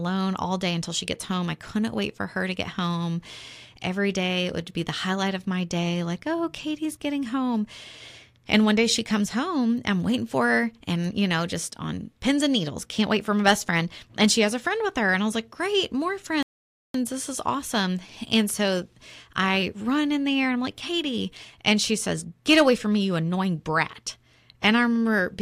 alone all day until she gets home. I couldn't wait for her to get home. Every day it would be the highlight of my day like, oh, Katie's getting home. And one day she comes home, I'm waiting for her and, you know, just on pins and needles. Can't wait for my best friend. And she has a friend with her. And I was like, great, more friends. This is awesome. And so I run in there and I'm like, Katie. And she says, get away from me, you annoying brat. And I remember